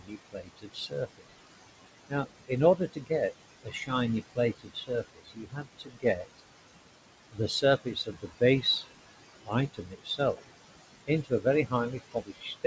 plated surface. Now, in order to get a shiny plated surface. You had to get the surface of the base item itself into a very highly polished state